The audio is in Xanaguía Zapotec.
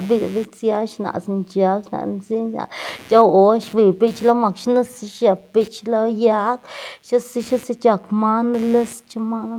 biꞌch lëꞌ biꞌch sia xnaꞌs mc̲h̲ag xnaꞌs mzin xnaꞌs c̲h̲ow or xwiy biꞌch lo mak nap xnuse xiëp biꞌch lo yag xnuse xnuse c̲h̲ak man listc̲h̲e manu.